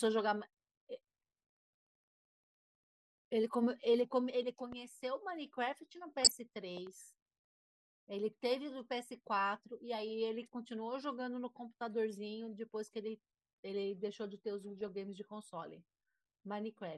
a jogar, Ma- ele, come, ele, come, ele conheceu Minecraft no ps três Ele teve do PS4 e aí ele continuou jogando no computadorzinho depois que ele, ele deixou de ter os videogames de console. Minecraft.